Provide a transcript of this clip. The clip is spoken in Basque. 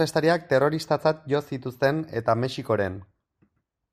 manifestariak terroristatzat jo zituzten eta Mexikoren.